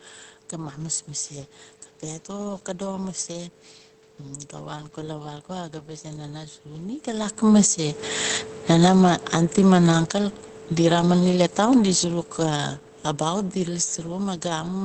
ga mamis mase ga piaat oh ka doxo mase ga waan ko la vaal ko ga vazae nana ni ga laki mase nana maah aunty maaah uncle di vamin ni la town di zuruk a baxut mah di liis surugu mah ga amamas